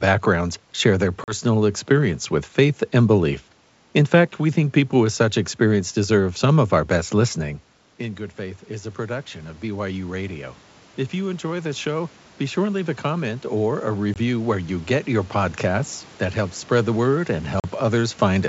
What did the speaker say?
backgrounds share their personal experience with faith and belief. In fact, we think people with such experience deserve some of our best listening. In Good Faith is a production of BYU Radio. If you enjoy this show, be sure and leave a comment or a review where you get your podcasts. That helps spread the word and help others find